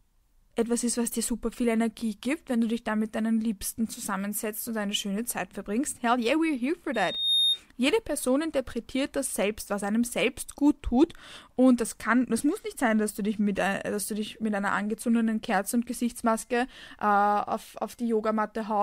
etwas ist, was dir super viel Energie gibt, wenn du dich dann mit deinen Liebsten zusammensetzt und eine schöne Zeit verbringst. Hell yeah, we're here for that. Jede Person interpretiert das selbst, was einem selbst gut tut. Und das kann, das muss nicht sein, dass du dich mit, äh, dass du dich mit einer angezündeten Kerze und Gesichtsmaske äh, auf, auf die Yogamatte